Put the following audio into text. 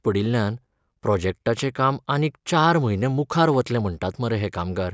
पडिल्ल्यान प्रॉजेक्टाचें काम आनीक चार म्हयने मुखार वतलें म्हणटात मरे हे कामगार.